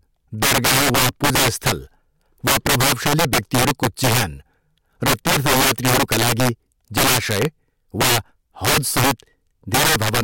दरगाह वा पूजास्थल वा प्रभावशाली व्यक्तिहरूको चिहान र तीर्थयात्रीहरूका लागि जलाशय वा हौज सहित धेरै